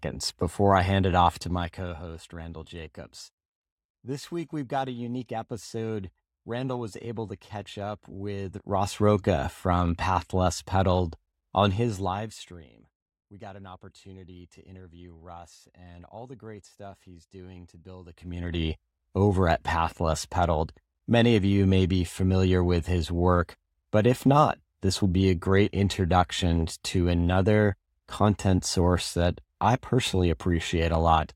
seconds before I hand it off to my co host, Randall Jacobs. This week, we've got a unique episode. Randall was able to catch up with Ross Roca from Path Less Pedaled on his live stream. We got an opportunity to interview Russ and all the great stuff he's doing to build a community over at Path Less Pedaled. Many of you may be familiar with his work, but if not, this will be a great introduction to another content source that I personally appreciate a lot,